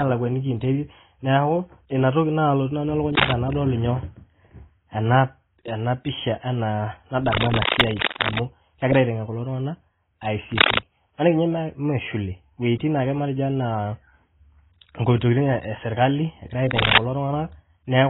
nelakuaniki interit naaku inatoki naalotu nanu ilakunya teneadol nyoo, ena pisha enaa, nadamu ena siai amuu kegirai aitengen kulo tunganak ICT maniki ninye emee eshukle, wejitin ake matejo anaa ntokitin e sirkali naitengen kulo tunganak naaku